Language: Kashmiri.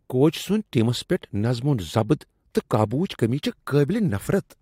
کوچ سند ٹیمس پیٹھ نظم و ضبط تہٕ قابوٗوچ کمی چھ قابل نفرت۔